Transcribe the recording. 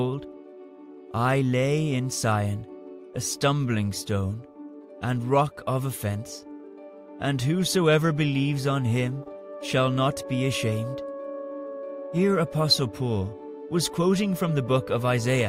I lay in Sion a stumbling stone and rock of offense, and whosoever believes on him shall not be ashamed. Here, Apostle Paul was quoting from the book of Isaiah,